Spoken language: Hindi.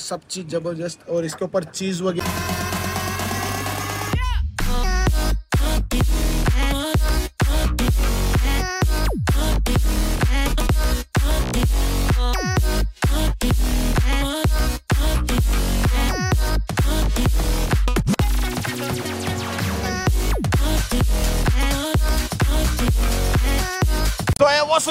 सब चीज जबरदस्त और इसके ऊपर चीज वगैरह